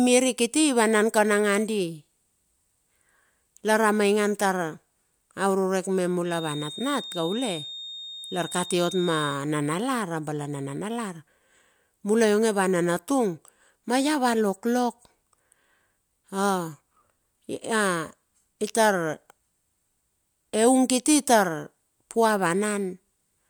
mimiri kiti ivanan ka nangandi, lar a maingan tar a ururek me mula va natnat kaule, lar kati ot ma nanalar, abalana nanalar. Mula ionge ava nanatung, ma iau a loklok, a, itar eung kiti tar pua vanan,